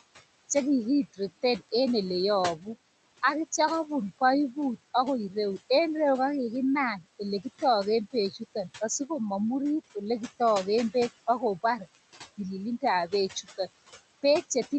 che kiktretaen en ele yabu, akitya kobun paiput akoi ireyu en en ireyu kokimal lekitaken pechutan asikomamurit ole kitaken pek akopar tililido ab pekchuto ,pek chetililen